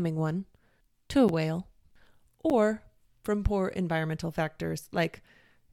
one to a whale, or from poor environmental factors like